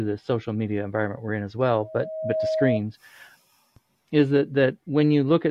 the social media environment we're in as well, but but to screens, is that that when you look